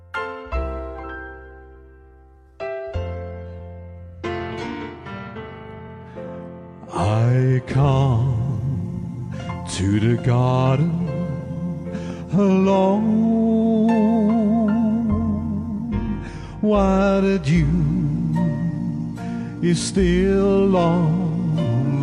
I come to the garden alone. Why did you is still on